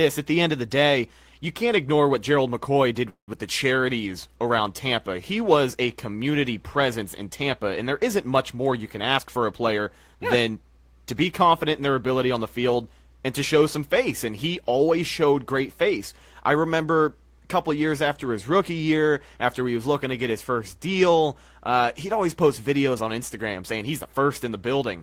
this. At the end of the day, you can't ignore what Gerald McCoy did with the charities around Tampa. He was a community presence in Tampa, and there isn't much more you can ask for a player yeah. than to be confident in their ability on the field and to show some face. And he always showed great face. I remember a couple years after his rookie year, after he was looking to get his first deal, uh, he'd always post videos on Instagram saying he's the first in the building.